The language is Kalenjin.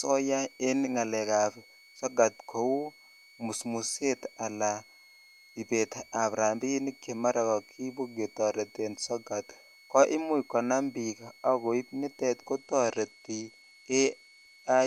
asoya en ng'alekab sokat kouu musmuset alaa ibeetab rabinik chemara kokiibu ketoreten sokat ko imuch konam biik ak koib, nitet kotoreti EACC